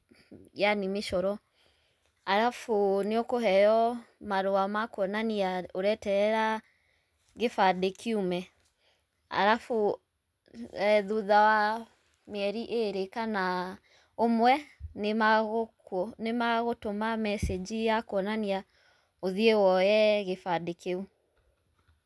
yaani mĩcoro. Arabu nĩ ũkũheyo marũa ma kuonania ũreterera gĩbandĩ kiume. Arabu thutha wa mĩeri ĩrĩ kana ũmwe nĩ magũtũma mecĩnji ya kuonania ũthiĩ woye kĩbandĩ kĩu.